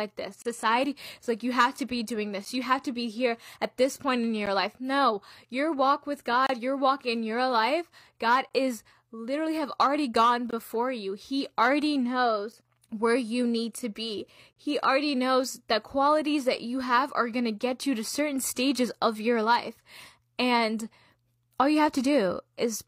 like this. Society is like, you have to be doing this. You have to be here at this point in your life. No, your walk with God, your walk in your life, God is literally have already gone before you. He already knows where you need to be. He already knows the qualities that you have are going to get you to certain stages of your life. And all you have to do is